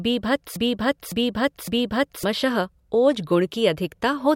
क्रमश ओज गुण की अधिकता